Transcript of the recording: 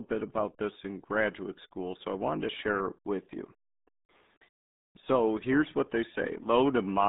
bit about this in graduate school, so I wanted to share it with you. So here's what they say low to